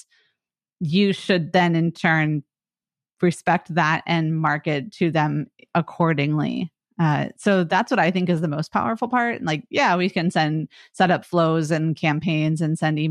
you should then in turn respect that and market to them accordingly uh, so that's what I think is the most powerful part. Like, yeah, we can send set up flows and campaigns and send